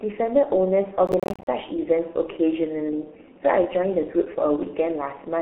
defender owners organise such events occasionally so I joined the group for a weekend last